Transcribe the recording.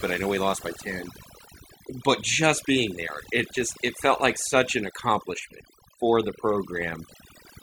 but I know we lost by 10. But just being there, it just it felt like such an accomplishment for the program.